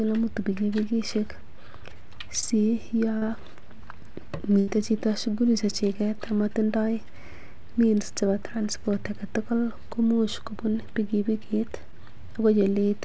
kila mtu pikipikishek si yon miten chito shughuli che chiget amatindoi means chebo transport age tugul komuch kobun pikipikiit agoi ole ite.